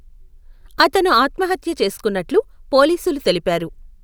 అతను ఆత్మహత్య చేసుకున్నట్లు పోలీసులు తెలిపారు.